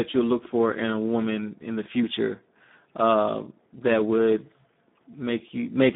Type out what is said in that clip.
that you'll look for in a woman in the future uh, that would make you make